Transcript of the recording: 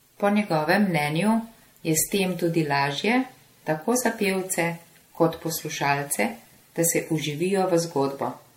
Po njegovem mnenju je s tem tudi lažje, tako za pevce kot poslušalce, da se vživijo v zgodbo.